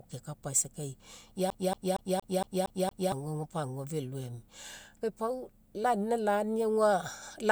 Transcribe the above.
kekapaisa kai, ia pagua pagua felo emia. Kai pau lau anina lani auga, lau